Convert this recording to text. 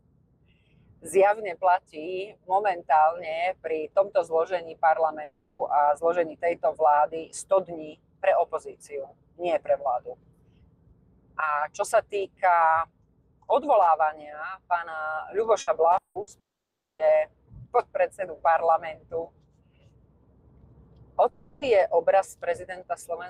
zjavne platí momentálne pri tomto zložení parlamentu a zložení tejto vlády 100 dní pre opozíciu, nie pre vládu. A čo sa týka odvolávania pána Ľuboša Blahu z podpredsedu parlamentu je obraz prezidenta